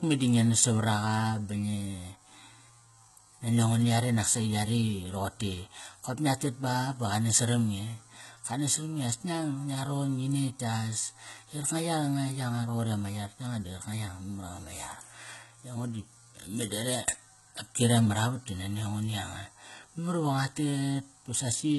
meda ngi nas savaraqa ba ngi, nania ngo ni yare naksasi, yare i roqote i kop ngia te pa ba qa nas saram nge eh? Ka nas saram nge i as ngiang, ngia ron, ngi netk as. Qarkanga yanga, yanga roqori ama yar yanga di qarkanga yanga ama mar nga ma yar. Aingo di meda re, qopki re mar avat ti nani angi ni yanga. Memar iva ngua tet ba sasi